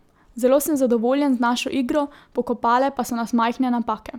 Zelo sem zadovoljen z našo igro, pokopale pa so nas majhne napake.